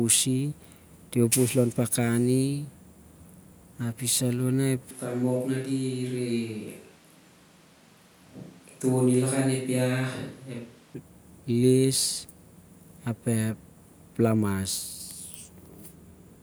pupusi o di pupus lon pakani, api saloh ep kamok na di neh tuni lakan ep iah. les ap ep lamas.